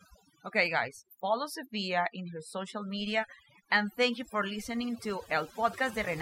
Okay, guys, follow Sofia in her social media and thank you for listening to El Podcast de